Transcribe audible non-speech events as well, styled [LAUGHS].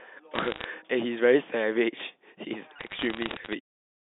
[LAUGHS] and he's very savage he is extremely savage